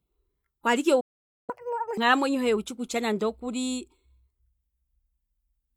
kwali ike monkalamwenyo hohe wutshi ike nande okuli